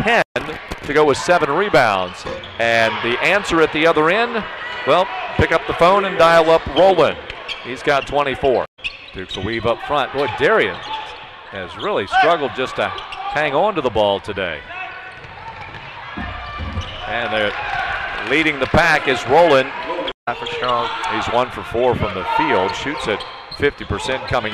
10 to go with seven rebounds. And the answer at the other end, well, pick up the phone and dial up Roland. He's got 24. Dukes will weave up front. Boy, Darian has really struggled just to hang on to the ball today. And there. Leading the pack is Roland. He's one for four from the field. Shoots at 50% coming